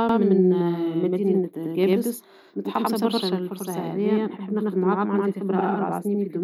هنا اليوم. نحب نقول أني متحمس لخوض التجربة الجديدة هاذي. عندي خبرة في مجال الشغل هذا، ونعرف كيفاش نتعامل